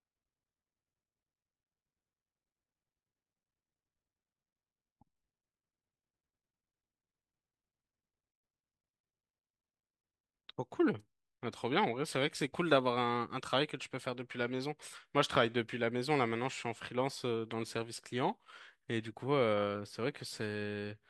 Oh, cool. Ah, trop bien. En vrai, c'est vrai que c'est cool d'avoir un, un travail que tu peux faire depuis la maison. Moi, je travaille depuis la maison. Là, maintenant, je suis en freelance euh, dans le service client. Et du coup, euh, c'est vrai que c'est